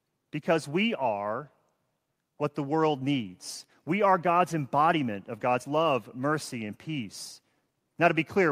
Because we are what the world needs. We are God's embodiment of God's love, mercy, and peace. Now, to be clear,